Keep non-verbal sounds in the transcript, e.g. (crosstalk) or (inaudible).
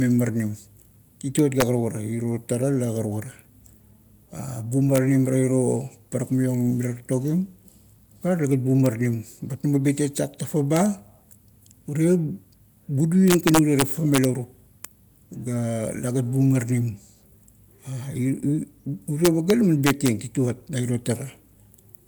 mime maranim tituot ga karukara, iro tara la karukara. (hesitation) Bumaranim ara iro parak maiong mila taktogim, ga legat bumaranim. Bat namo netieng tatak tafa ba, urie buduieng kan urie tafa me lourap, ga lagat bumaranim. (hesitation) urie paga laman betieng tituot na iro tara.